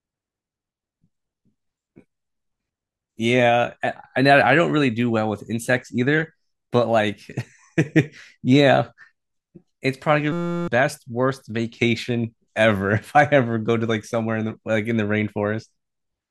yeah, a- and I, I don't really do well with insects either, but like yeah, it's probably gonna best worst vacation ever if I ever go to like somewhere in the like in the rainforest.